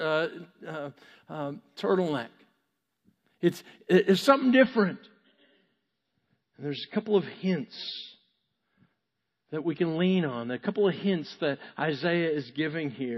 uh, uh, uh, turtleneck. It's, it's something different. And there's a couple of hints that we can lean on, a couple of hints that Isaiah is giving here.